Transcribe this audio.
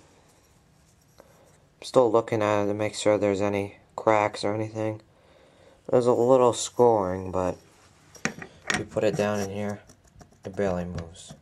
I'm still looking at it to make sure there's any cracks or anything. There's a little scoring, but if you put it down in here, it barely moves.